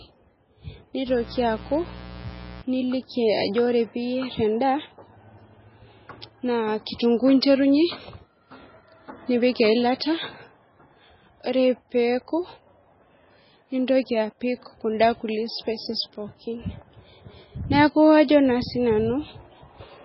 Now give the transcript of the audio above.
Nitoki aku, niliki ajo ore piyier endaa, naa kitunkuu interunye, nipik eilata, ore peku, nintoki apik kunda kulie spices pookin. Neeku ajo naa sinanu,